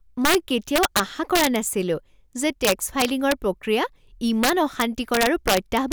মই কেতিয়াও আশা কৰা নাছিলোঁ যে টেক্স ফাইলিঙৰ প্ৰক্ৰিয়া ইমান অশান্তিকৰ আৰু